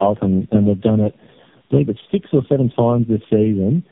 Carlton. And we've done it, I believe it's six or seven times this season.